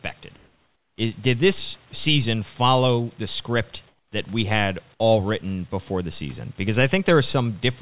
expected? Is did this season follow the script that we had all written before the season because I think there are some